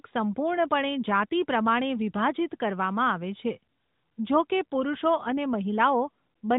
સંપૂર્ણપણે જાતિ પ્રમાણે વિભાજિત કરવામાં આવે છે, જોકે પુરુષો અને મહિલાઓ